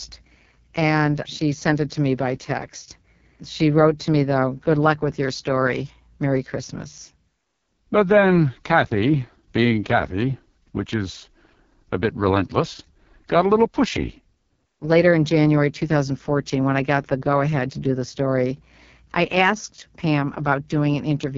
and she sent it to me by text. She wrote to me though, "Good luck with your story. Merry Christmas." But then Kathy, being Kathy, which is a bit relentless, got a little pushy. Later in January 2014 when I got the go ahead to do the story, I asked Pam about doing an interview